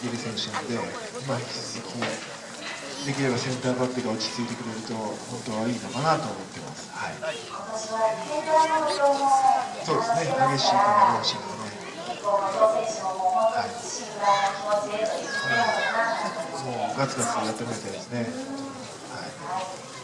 きる選手なので、まあ、引き続きできればセンターバックが落ち着いてくれると本当はいいのかなと思ってます、はい、そうですね激しい攻めをしいので、ね、はい、もうガツガツやってもたいですね。